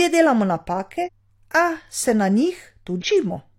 delamo napake, a se na njih tudi učimo.